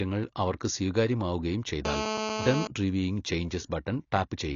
മാറ്റങ്ങൾ അവർക്ക് സ്വീകാര്യമാവുകയും ചെയ്താൽ 'ഡൺ റിവ്യൂയിംഗ് ചേഞ്ചസ്' ബട്ടൺ ടാപ്പുചെയ്യുക.